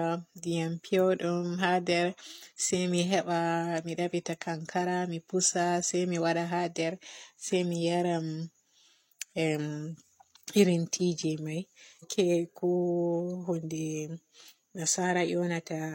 ndiyam pewɗum haa nder se mi heba mi dabbita kankara mi poosa se waada haa nder mi yaram emm irim ti je may kek ko hunnde nasara yoonata